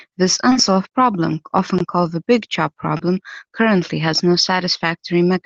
This unsolved problem, often called the "big chop" problem, currently has no satisfactory